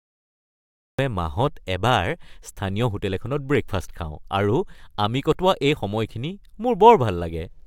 মাহত এবাৰ স্থানীয় হোটেল এখনত ব্ৰে'কফাষ্ট খাওঁ আৰু আমি কটোৱা এই সময়খিনি মোৰ বৰ ভাল লাগে।